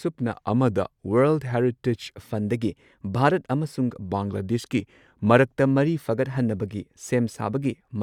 ꯁꯨꯞꯅ ꯑꯃꯗ world heritage ꯐꯟꯗꯒꯤ ꯚꯥꯔꯠ ꯑꯃꯁꯨꯡ ꯕꯪꯒ꯭ꯂꯥꯗꯦꯁꯀꯤ ꯃꯔꯛꯇ ꯃꯔꯤ ꯐꯒꯠꯍꯟꯅꯕꯒꯤ ꯁꯦꯝ ꯁꯥꯕꯒꯤ